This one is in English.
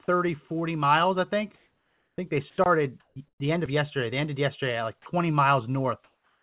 30, 40 miles, I think. I think they started the end of yesterday. They ended yesterday at like 20 miles north